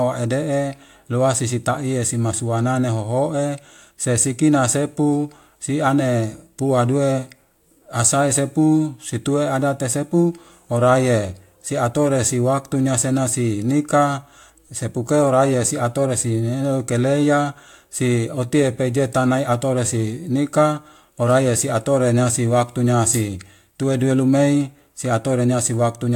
ede'e luasi sitai'e simaksuanane ho'o'e sesikina sepu si'ane pua due'e asa esepu, si tue adate sepu, oraye si atore si waktunya sena si nika, sepuke oraye si atore si keleya, si otie peje tanai atore si nika, oraye si atore nya si waktunya si tue duelumei, si atore nya si waktunya